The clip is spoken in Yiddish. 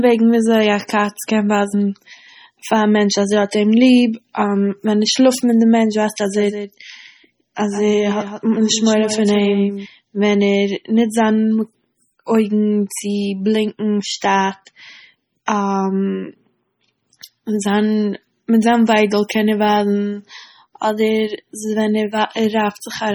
וועגן ווי אזוי א קאץ קען ווייזן פאר א מענטש אז ער האט אים ליב, ווען ער שלאפט מיט דער מענטש ווייזט ער אז ער אז ער האט נישט מורא פון אים ווען ער נוצט זיין אויגן צו בלינקען שטארק מיט זיין מיט זיין וויידל קען ער ווייזן אדער ז ווען ער רייבט זיך